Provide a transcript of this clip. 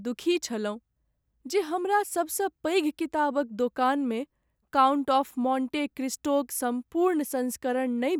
दुखी छलहुँ जे हमरा सबसँ पैघ किताबक दोकानमे "काउंट ऑफ मोंटे क्रिस्टो"क सम्पूर्ण संस्करण नहि